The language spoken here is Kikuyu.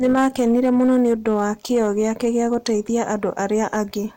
Nĩ maakenire mũno nĩ ũndũ wa kĩyo gĩake gĩa gũteithia andũ arĩa angĩ.